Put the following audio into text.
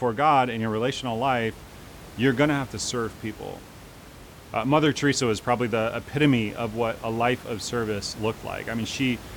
God in your relational life, you're going to have to serve people. Uh, Mother Teresa was probably the epitome of what a life of service looked like. I mean, she